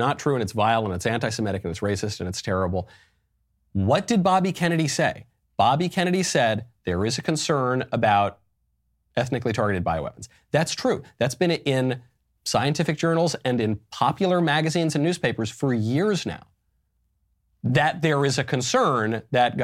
not true and it's vile and it's anti Semitic and it's racist and it's terrible. What did Bobby Kennedy say? Bobby Kennedy said there is a concern about ethnically targeted bioweapons. That's true. That's been in scientific journals and in popular magazines and newspapers for years now. That there is a concern that